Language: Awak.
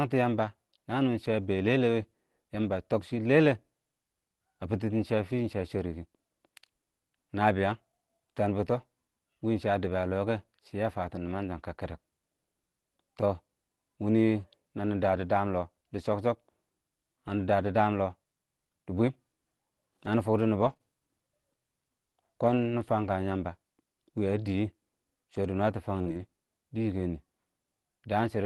fəngtʊ Yəmba nəən wɪɪ shɪ ə bɛ lɛlɛwɪ Yəmbə ə tʊng shɪ lɛlɛ,ə bɪtɪn shɪ ə fɪɪn shɪ ə shɛrɪkɪ nəbɪyəng, tɛm bɪtɔ wɪɪ shɪ ə dɪbɛ ə lɔɔ kɛ, shɪ ə fətɪn nɪməngshə kəkkədək, tɔ, wɪɪnɪ nənɪ dədɔ dəəm lɔ dɪ chɔk-chɔk, nənɪ dədɔ dəəmm lɔ dɪ bwɪm, nənɪ fʊkdɔ nɪbɔ, kʊn nɪ fəng kəən Yəmbə wɪ ə dɪwɪ, ɪng shɔ dɪ nwətɔ fəng nɪyɛ, dɪ yɪkɛ nɪ, dəən shɪdo